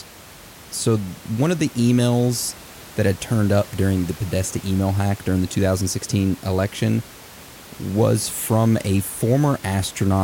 So, one of the emails that had turned up during the Podesta email hack during the 2016 election was from a former astronaut,